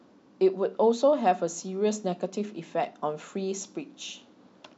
it would also have a serious negative effect on free speech